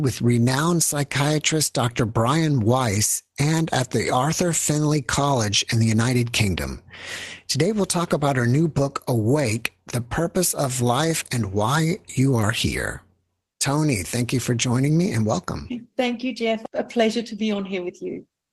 with renowned psychiatrist Dr. Brian Weiss and at the Arthur Findlay College in the United Kingdom. Today, we'll talk about her new book, Awake The Purpose of Life and Why You Are Here. Toni, thank you for joining me and welcome. Thank you, Jeff. A pleasure to be on here with you.